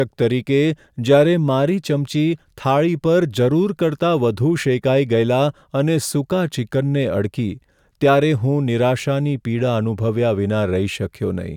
તરીકે, જ્યારે મારી ચમચી થાળી પર જરૂર કરતાં વધુ શેકાઈ ગયેલા અને સૂકા ચિકનને અડકી ત્યારે હું નિરાશાની પીડા અનુભવ્યા વિના રહી શક્યો નહીં.